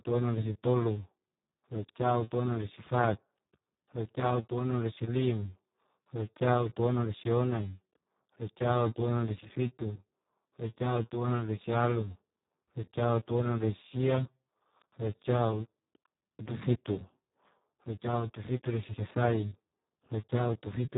racautuonanresitolu. racautuonanresifat, racautuonanresilim racautuonanresionan, racautuonanresifitu, racautuonanresialu. racautuonanresisia racautufitu, racautufituresikasai, racautufituresiroti,